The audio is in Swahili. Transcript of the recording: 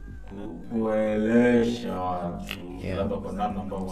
kuwaelewesha watu yeah. labda kwa namna ambao